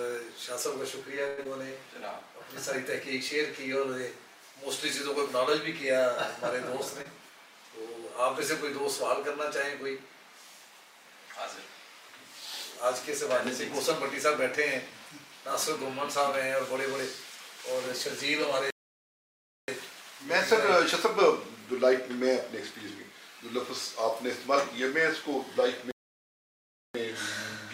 شاہ صاحب کا شکریہ انہوں نے اپنی ساری تحقیق شیئر کی اور موسٹلی چیزوں کو اکنالج بھی کیا ہمارے دوست نے تو آپ سے کوئی دوست سوال کرنا چاہیں کوئی حاضر آج کے سوال سے موسم بٹی صاحب بیٹھے ہیں ناصر گھومن صاحب ہیں اور بڑے بڑے اور شرزیل ہمارے میں سر شاہ صاحب لائف میں اپنے ایکسپیرینس میں جو لفظ آپ نے استعمال کیا میں اس کو لائف میں